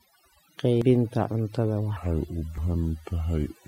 Qaybinta cuntada waxay u baahan tahay